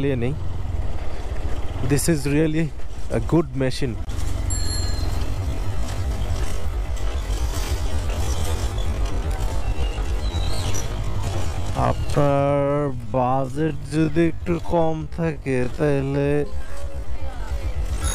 চালিয়ে নেই this is really a good machine আপনার বাজেট যদি একটু কম থাকে তাহলে